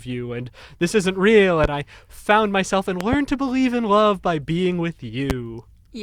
you, and this isn't real, and I found myself and learned to believe in love by being with you.